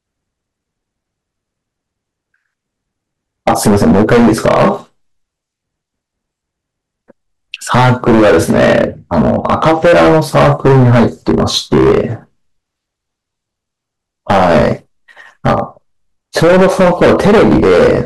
あ、すいません、もう一回いいですかサークルがですね、あの、アカペラのサークルに入っていまして、はい。あ、ちょうどその頃テレビで、